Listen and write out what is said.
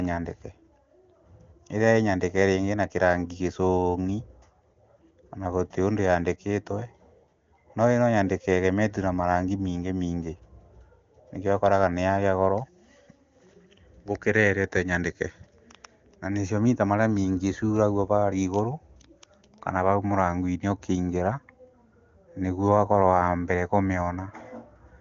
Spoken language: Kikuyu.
nyandĩke ĩrĩa ĩ nyandĩke ĩĩna kĩrangi gĩcoong’i ona gũtĩtrĩ ũndũ yandĩkĩtwe no no ono yandĩkĩtwe ne ĩgemetwe na maranfĩ miingĩ miingi, nĩkĩo ũkoraga nĩyagĩa goro gũkira ĩria ĩtarĩ nyandĩke ,na nicio mĩta marĩa maingĩ icuuragio varĩa igũrũ kana vau mũrango-inĩ ũkĩingĩra nĩguo ũgakorwo wambere kũmĩona